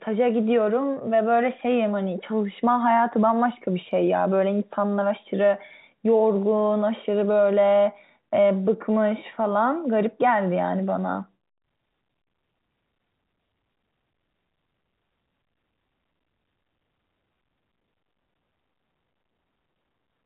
staja gidiyorum ve böyle şeyim hani çalışma hayatı bambaşka bir şey ya. Böyle insanlar aşırı yorgun, aşırı böyle e, bıkmış falan. Garip geldi yani bana.